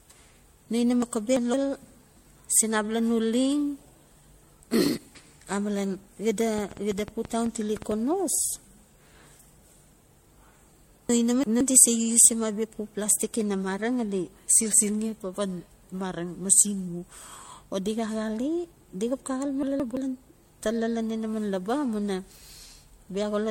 No inama loxobel sin abala no leng amalan xida, xida po taun tile konos no inaman dise usim abia pu plastik ina mareng ngali silsilxi pan mareng masin o di xaxale dixap xa xaleme bula talalan inemen loko amuna bia xolot